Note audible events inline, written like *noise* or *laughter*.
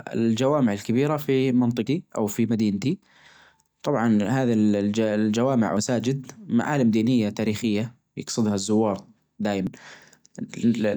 الجوامع الكبيرة في منطجتي او في مدينتي. طبعا هذا الجوامع او المساجد معالم دينية تاريخية. يكصدها الزوار *hesitation* دائما